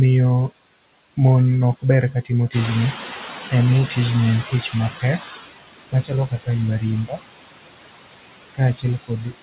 mon ne ok ber katimo tijni, en ni tijni en tich mapek machalo kaka ywa rimba, kaachiel kod